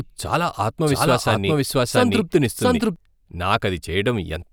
చాలా ఆత్మవిశ్వాసాన్ని, సంతృప్తినిస్తుంది. నాకది చేయడం ఎంత